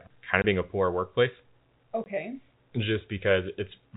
kind of being a poor workplace. Okay. Just because it's